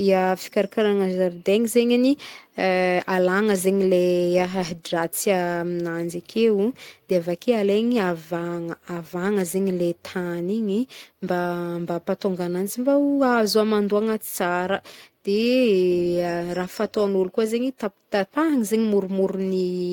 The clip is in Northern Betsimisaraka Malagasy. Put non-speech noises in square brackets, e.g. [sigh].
Ya, fikarakaragna zaridaigna zegny agny [hesitation] alagna zegny le ahiahidratsy amignanjy akeo, de avake alaigny, avahagna avahagna zegny le tany igny mba- mba ampahatonga agnanjy mba ho ahazo amandoagna tsara, de [hesitation] raha fataon'ôlo koa zegny tapitapahigna zegny môrômôrôn'i